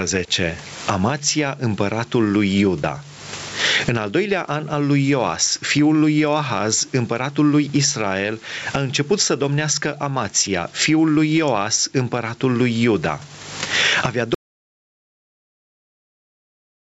14. Amația împăratul lui Iuda. În al doilea an al lui Ioas, fiul lui Ioahaz, împăratul lui Israel, a început să domnească Amația, fiul lui Ioas, împăratul lui Iuda. Avea